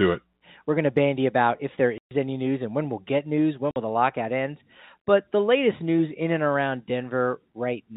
to it. We're going to bandy about if there is any news and when we'll get news, when will the lockout end. But the latest news in and around Denver right